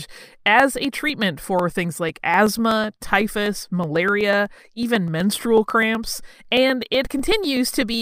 as a treatment for things like asthma, typhus, malaria, even menstrual cramps, and it continues to be